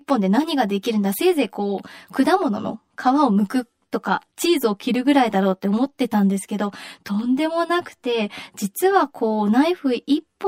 本で何ができるんだせいぜいこう果物の皮を剥くとかチーズを切るぐらいだろうって思ってたんですけどとんでもなくて実はこうナイフ1